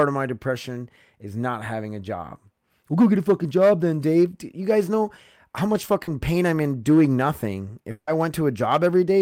of my depression is not having a job. We'll go get a fucking job then, Dave. You guys know how much fucking pain I'm in doing nothing. If went to a job every day,